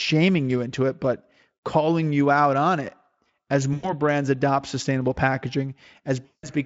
shaming you into it but calling you out on it as brands adopt sustainable packaging, as brands